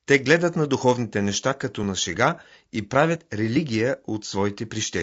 те гледат на духовните неща като на шега и правят религия от своите прищевки